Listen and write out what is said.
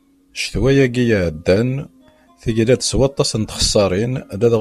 Ccetwa-agi iɛeddan, tegla-d s waṭas n txessaṛin ladɣa